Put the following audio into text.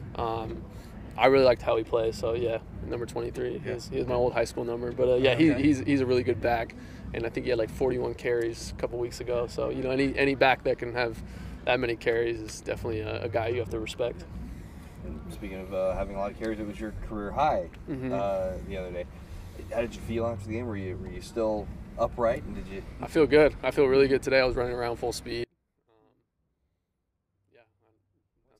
Um, I really liked how he plays, so yeah, number 23. Yeah. He's, my old high school number, but uh, yeah, okay. he's, he's a really good back, and I think he had like 41 carries a couple weeks ago. So you know, any any back that can have that many carries is definitely a, a guy you have to respect. Speaking of uh, having a lot of carries, it was your career high mm-hmm. uh, the other day. How did you feel after the game? Were you were you still upright? And did you? I feel good. I feel really good today. I was running around full speed.